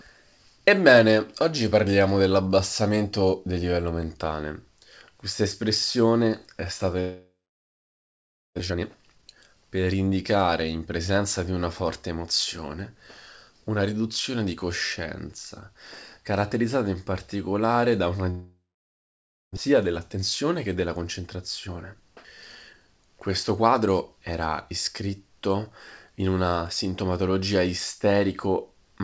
Ebbene, oggi parliamo dell'abbassamento del livello mentale. Questa espressione è stata Janet per indicare, in presenza di una forte emozione, una riduzione di coscienza, caratterizzata in particolare da una sia dell'attenzione che della concentrazione. Questo quadro era iscritto in una sintomatologia isterico